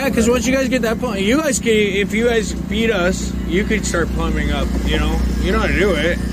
because once you guys get that point, you guys can. If you guys beat us, you could start plumbing up. You know, you know how to do it.